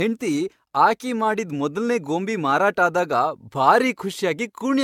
ಹೆಂಡ್ತಿ ಆಕಿ ಮಾಡಿದ್ ಮೊದಲ್ನೇ ಗೊಂಬಿ ಮಾರಾಟ್ ಆದಾಗ ಭಾರೀ ಖುಷ್ಯಾಗಿ ಕುಣ್ಯಾಕ್